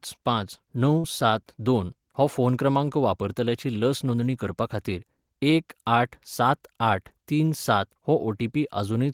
पांच णव सात दोन हो फोन क्रमांक वापरतल्याची लस नोंदणी करपाखातीर एक आठ सात आठ तीन सात हो ओ.टी.पी. अजूनय